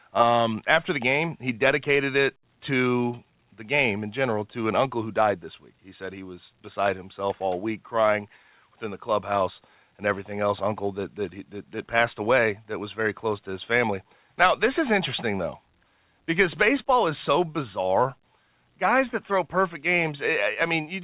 Um, after the game, he dedicated it to the game in general to an uncle who died this week. He said he was beside himself all week, crying within the clubhouse and everything else, uncle that, that, that, that passed away that was very close to his family. Now, this is interesting, though, because baseball is so bizarre. Guys that throw perfect games, eh, eh, I mean, you